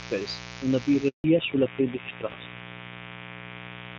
Hippel's, una birreria sulla Friedrichstraße.